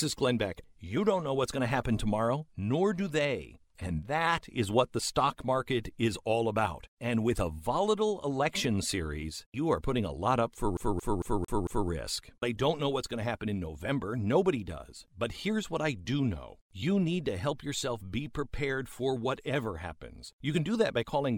is Glenn Beck. You don't know what's going to happen tomorrow, nor do they. And that is what the stock market is all about. And with a volatile election series, you are putting a lot up for risk. I don't know what's going to happen in November. Nobody does. But here's what I do know you need to help yourself be prepared for whatever happens. You can do that by calling